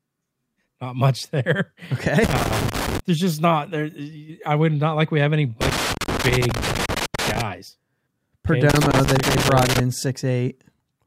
Not much there. Okay. Um, there's just not there. I would not like we have any like big guys. Perdomo that they brought in six eight.